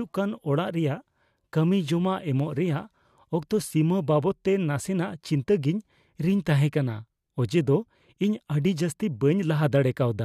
ᱦᱤᱡᱩᱜᱠᱟᱱ ᱚᱲᱟᱜ ᱨᱮᱭᱟᱜ ᱠᱟᱹᱢᱤ ᱡᱚᱢᱟ ᱮᱢᱚᱜ ᱨᱮᱭᱟᱜ ᱚᱠᱛᱚ ᱥᱤᱢᱟᱹ ᱵᱟᱵᱚᱫᱛᱮ ᱱᱟᱥᱮᱱᱟᱜ ᱪᱤᱱᱛᱟᱹᱜᱮᱧ ᱨᱤᱧ ᱛᱟᱦᱮᱸ ᱠᱟᱱᱟ ᱚᱡᱮᱫᱚ ᱤᱧ ᱟᱹᱰᱤ ᱡᱟᱹᱥᱛᱤ ᱵᱟᱹᱧ ᱞᱟᱦᱟ ᱫᱟᱲᱮ ᱠᱟᱣᱫᱟ